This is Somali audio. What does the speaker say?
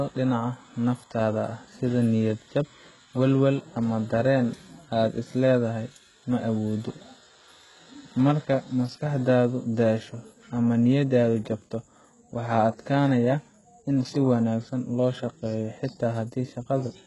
dhinaca naftaada ah – sida niyad jab, walwal, ama dareen aad isleedahay “ma awoodo. Marka maskaxdaadu daasho ama niyadaadu jabto, waxaa adkaanaya in si wanaagsan loo shaqeeyo xitaa haddii shaqada